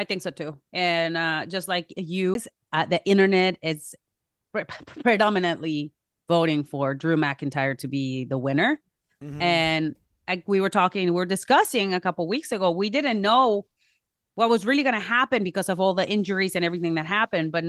think so too. And uh, just like you guys, uh, the internet is pre- predominantly voting for Drew McIntyre to be the winner. Mm-hmm. And like we were talking, we are discussing a couple weeks ago, we didn't know what was really going to happen because of all the injuries and everything that happened. But